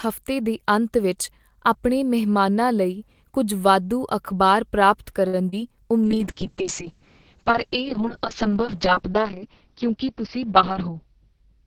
ਹਫ਼ਤੇ ਦੇ ਅੰਤ ਵਿੱਚ ਆਪਣੇ ਮਹਿਮਾਨਾਂ ਲਈ ਕੁੱਝ ਵਾਧੂ ਅਖ਼ਬਾਰ ਪ੍ਰਾਪਤ ਕਰਨ ਦੀ ਉਮੀਦ ਕੀਤੀ ਸੀ, ਪਰ ਇਹ ਹੁਣ ਅਸੰਭਵ ਜਾਪਦਾ ਹੈ ਕਿਉਂਕਿ ਤੁਸੀਂ ਬਾਹਰ ਹੋ।